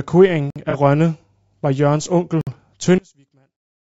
evakueringen af Rønne var Jørgens onkel, Tønnes Vigman.